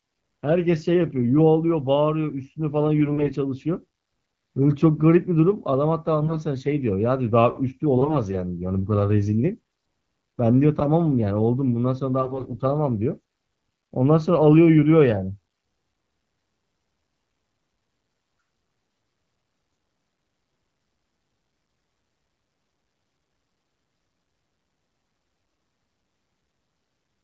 Herkes şey yapıyor. Yuvalıyor, bağırıyor, üstüne falan yürümeye çalışıyor. Böyle çok garip bir durum. Adam hatta ondan sonra şey diyor. Ya diyor, daha üstü olamaz yani diyor. Hani bu kadar rezilliğin. Ben diyor tamamım yani oldum. Bundan sonra daha fazla utanamam diyor. Ondan sonra alıyor yürüyor yani.